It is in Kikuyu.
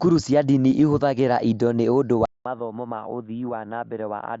Thukuru cia ndini ihũthagĩra indo nĩ ũndũ wa mathomo na ũthii wa na mbere wa